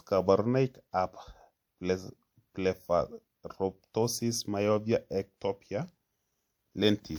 kaborunoik ab blepharoptosis myopia ectopia lentis?